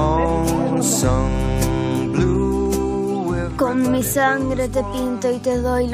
Son, son, blue. Con mi sangre te pinto y te doy